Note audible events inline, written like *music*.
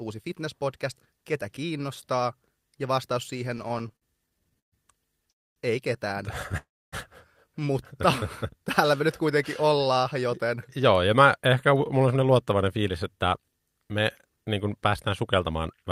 uusi fitness-podcast, ketä kiinnostaa? Ja vastaus siihen on, ei ketään. *laughs* Mutta *laughs* täällä me nyt kuitenkin ollaan, joten... Joo, ja mä ehkä, mulla on sellainen luottavainen fiilis, että me niin kuin päästään sukeltamaan